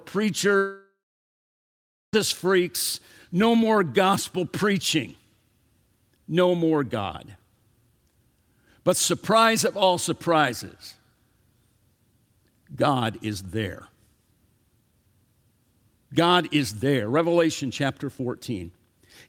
preachers, Jesus freaks, no more gospel preaching, no more God. But surprise of all surprises, God is there. God is there. Revelation chapter 14.